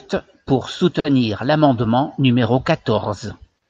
pour soutenir l’amendement numéro quatorze.